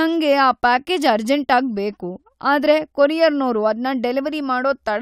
ನಂಗೆ ಆ ಪ್ಯಾಕೇಜ್‌ ಅರ್ಜೆಂಟಾಗ್‌ ಬೇಕು, ಆದ್ರೆ ಕೊರಿಯರ್ನೋರು ಅದ್ನ ಡೆಲಿವರಿ ಮಾಡೋದ್ ತಡ